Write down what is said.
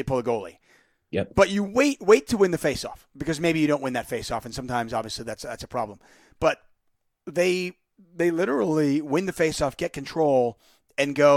pull the goalie. Yep. But you wait, wait to win the faceoff because maybe you don't win that faceoff, and sometimes obviously that's that's a problem. But they they literally win the faceoff, get control, and